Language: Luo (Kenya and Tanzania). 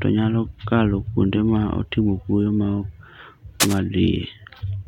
nyalo kalo kuonde ma otimo kuoyo ma ok ong'ad iye.